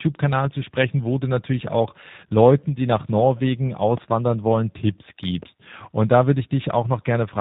YouTube-Kanal zu sprechen, wo du natürlich auch Leuten, die nach Norwegen auswandern wollen, Tipps gibst. Und da würde ich dich auch noch gerne